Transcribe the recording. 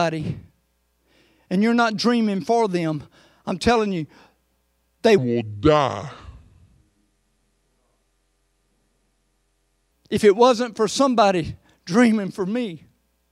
and you're not dreaming for them, I'm telling you, they will die. If it wasn't for somebody dreaming for me,